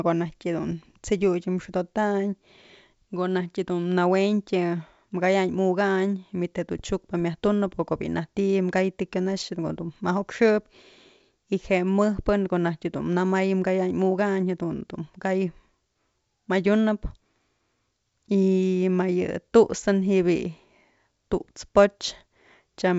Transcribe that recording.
ko'o najtyë jedun t'sedyut xodotayn ko'o najtyë dun nawentyë kayayn mukayn myt je'e dun chukpë myaj tunëp o ko'o bi'i ti'i ka'ay të kyunax jadun dun ajokxëp y je'e mëjpë në ko'o najtyë dun namaybë kaya'ayn muka'ayn jadun dun kayëp adyunëp y ma yë tut'stën ji'i bi'i tu'ts poch tyam